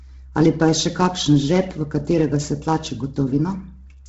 Ali pa je še kakšen žep, v katerega se tlači gotovina?